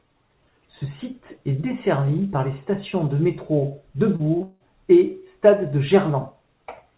Ce site est desservi par les stations de métro Debourg et Stade de Gerland.